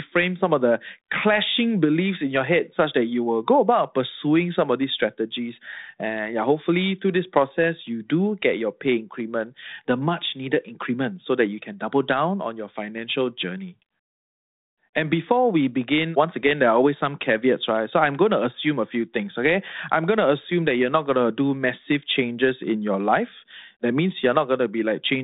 Reframe some of the clashing beliefs in your head such that you will go about pursuing some of these strategies. And yeah, hopefully through this process, you do get your pay increment, the much needed increment, so that you can double down on your financial journey. And before we begin, once again, there are always some caveats, right? So I'm going to assume a few things, okay? I'm going to assume that you're not going to do massive changes in your life. That means you're not going to be like